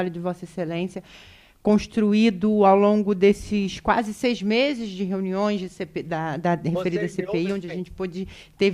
de Vossa Excelência construído ao longo desses quase seis meses de reuniões de CP, da, da referida CPI, onde a gente pôde,